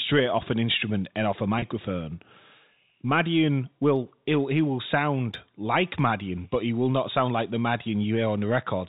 straight off an instrument and off a microphone. Madeon will he'll, he will sound like Madeon, but he will not sound like the Madeon you hear on the records